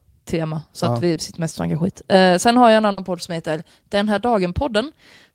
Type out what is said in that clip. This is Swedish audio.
tema. Så ja. att vi sitter mest och snackar skit. Eh, sen har jag en annan podd som heter Den här dagen-podden.